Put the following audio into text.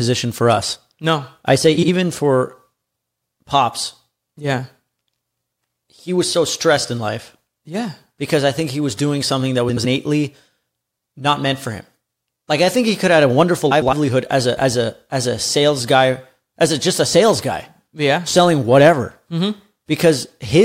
position for us. No. I say even for Pops, Yeah. he was so stressed in life Yeah. because I think he was doing something that was innately not meant for him. Like I think he could have had a wonderful livelihood as a as a as a sales guy, as a just a sales guy Yeah. selling whatever. Mm-hmm. Because